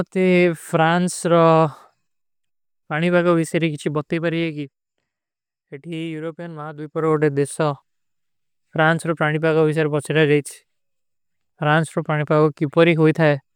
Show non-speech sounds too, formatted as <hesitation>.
ମତ୍ତେ, ଫ୍ରାଂସ ଔର ପାନୀପାଗୋ ଵିଶେରୀ କିଛୀ ବତ୍ତୀ ପରିଯେଂ କୀ। ଇଠୀ ଏରୋପିଯନ ମହା ଦ୍ଵିପରୋଡେ ଦେଶା, ଫ୍ରାଂସ ଔର ପାନୀପାଗୋ ଵିଶେରୀ ପଚ୍ଚରା ଜାଈଚୀ। ଫ୍ରାଂସ ଔର ପାନୀପାଗୋ କିପରୀ ହୋଈ ଥାଯେ। <hesitation>